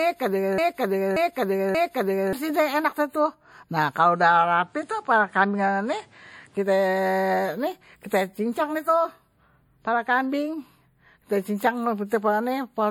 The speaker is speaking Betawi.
nah kalo udah rapi kepala kambing ame nih kite cincang deh tuh kepala kambing kite cincang